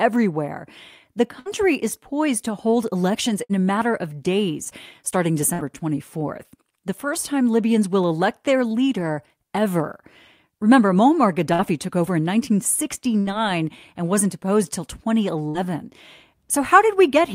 everywhere, the country is poised to hold elections in a matter of days, starting December 24th, the first time Libyans will elect their leader ever. Remember, Muammar Gaddafi took over in 1969 and wasn't deposed till 2011. So, how did we get